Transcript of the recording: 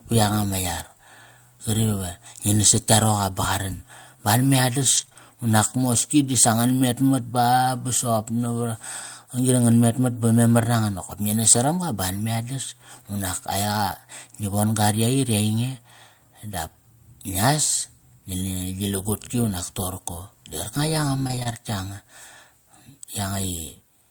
pa yanga ma yar. Qari ve ngi nas sat tka roqa ba qa ran. Ba anme adas, unak moski disa ngan metmat ba ba soqop navar, ron gri ngan metmat ba memar nangan nokop ngi nas saramga ba anme adas Unak aiqa, ngi von ga ri yait i ainge. Dap ngias ngi na gi lugutki unak toqorko. Di qarkanga yanga ma yar yanga. Yanga i,